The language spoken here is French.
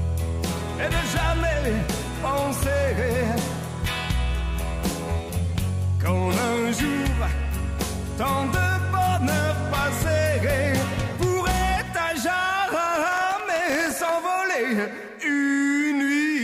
et ne jamais penser Quand un jour tant de une nuit